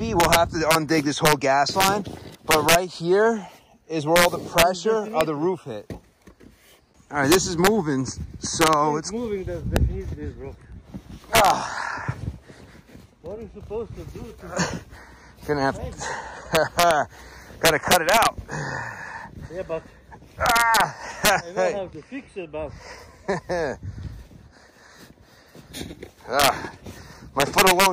be. We'll have to undig this whole gas line. But right here is where all the pressure of the roof hit. All right, this is moving, so it's, it's moving. That's definitely this, bro. Ah, what are you supposed to do to Gonna have to, gotta cut it out. Yeah, but ah, I know how have to fix it, but ah, my foot alone's